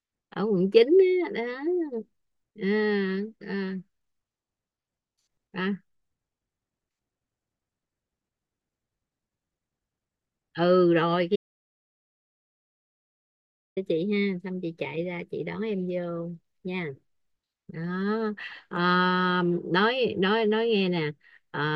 ở quận Chín á đó à, à, à. ừ rồi khi cho chị ha xong chị chạy ra chị đón em vô nha đó à, nói nói nói nghe nè à,